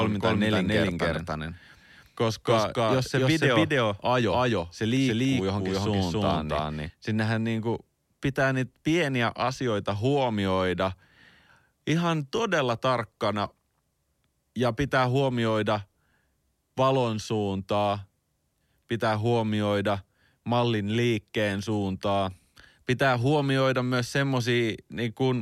on kolmin tai nelinkertainen. Koska jos se video ajo, se liikkuu johonkin suuntaan, niin sinnehän niin kuin pitää niitä pieniä asioita huomioida ihan todella tarkkana ja pitää huomioida valon suuntaa, pitää huomioida mallin liikkeen suuntaa, pitää huomioida myös semmoisia niin kuin